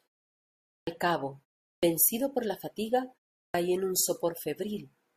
al cabo, vencido por la fatiga , caí en un sopor febril ,